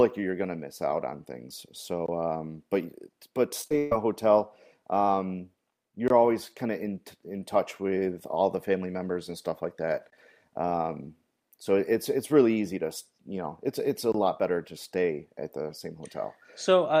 likely you're going to miss out on things. So, um, but but stay in a hotel. Um, you're always kind of in in touch with all the family members and stuff like that. Um, so it's it's really easy to you know, it's it's a lot better to stay at the same hotel. So, uh,